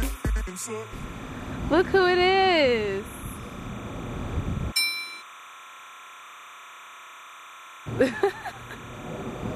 who it is.